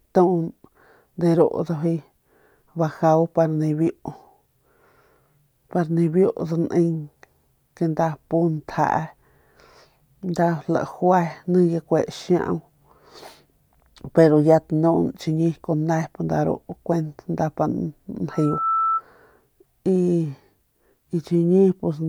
tung de ru ndujuy bajau pa pa nibiu daneng nda pu ntjee nda lajue ni ya kue xiau pero ya tanun nep nda pa njeu y chiñi ru